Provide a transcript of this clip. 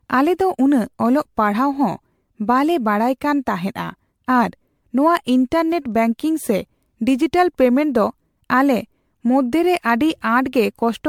ᱟᱞᱮᱫᱚ ᱩᱱᱟᱹᱜ ᱚᱞᱚᱜ ᱯᱟᱲᱦᱟᱜ ᱦᱚᱸ ᱵᱟᱞᱮ ᱵᱟᱲᱟᱭ ᱠᱟᱱ ᱛᱟᱦᱮᱫᱼᱟ ᱟᱨ ᱱᱚᱣᱟ ᱤᱱᱴᱟᱨᱱᱮᱴ ᱵᱮᱝᱠᱤᱝᱠᱚ ᱥᱮ ᱰᱤᱡᱤᱴᱮᱞ ᱯᱮᱢᱮᱱᱴ ᱫᱚ ᱟᱞᱮ ᱢᱚᱫᱽᱫᱷᱮᱨᱮ ᱟᱹᱰᱤ ᱟᱴᱜᱮ ᱠᱚᱥᱴᱚ